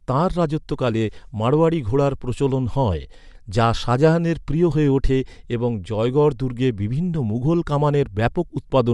তাঁর রাজত্বকালে, মারোয়াড়ি ঘোড়ার প্রচলন হয়, যা শাহজাহানের প্রিয় হয়ে ওঠে, এবং জয়গড় দুর্গে বিভিন্ন মুঘল কামানের ব্যাপক উৎপাদন